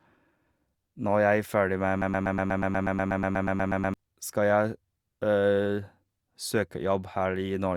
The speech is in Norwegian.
Når jeg ferdig med m skal jeg søke jobb her i